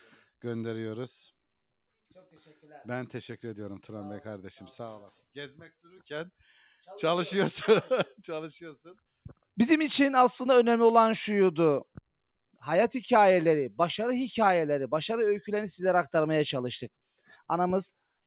gönderiyoruz. Çok teşekkürler. Ben teşekkür ediyorum Turan Bey kardeşim. Sağ, olasın. Gezmek dururken çalışıyorsun. çalışıyorsun. Bizim için aslında önemli olan şuydu. Hayat hikayeleri, başarı hikayeleri, başarı öykülerini sizlere aktarmaya çalıştık. Anamız